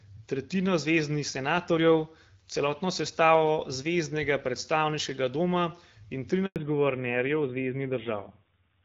tretjino zveznih senatorjev, celotno sestavo zveznega predstavniškega doma in trinajst guvernerjev zveznih držav.